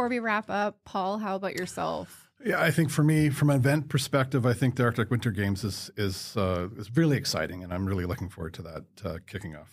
we wrap up, Paul, how about yourself? Yeah, I think for me, from an event perspective, I think the Arctic Winter Games is is uh, is really exciting, and I'm really looking forward to that uh, kicking off.